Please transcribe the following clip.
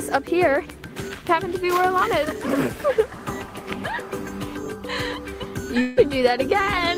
up here happened to be where Alana is. you should do that again.